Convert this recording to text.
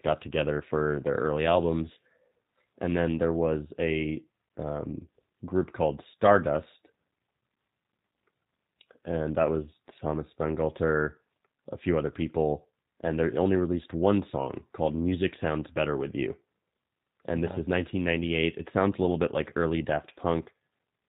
got together for their early albums. And then there was a um, group called Stardust, and that was Thomas Bangalter, a few other people, and they only released one song called Music Sounds Better With You. And this is 1998. It sounds a little bit like early Daft Punk.